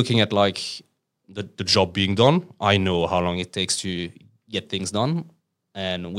looking at like the, the job being done i know how long it takes to get things done and we